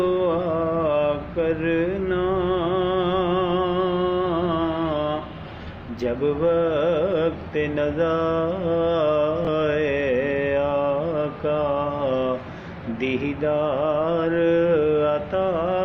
دعا کرنا جب وقت نظر آقا دیدار عطا